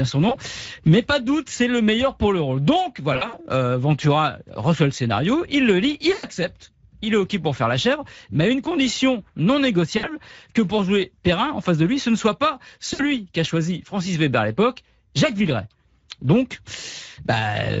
son nom. Mais pas doute, c'est le meilleur pour le rôle. Donc voilà, euh, Ventura reçoit le scénario, il le lit, il accepte. Il est OK pour faire la chèvre, mais à une condition non négociable que pour jouer Perrin en face de lui, ce ne soit pas celui qu'a choisi Francis Weber à l'époque, Jacques Villeray. Donc, bah,